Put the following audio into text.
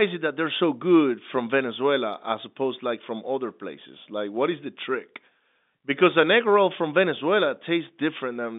is it that they're so good from Venezuela as opposed like from other places? Like, what is the trick? Because an egg roll from Venezuela tastes different than